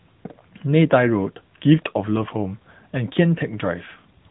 Neythai Road Gift of Love Home and Kian Teck Drive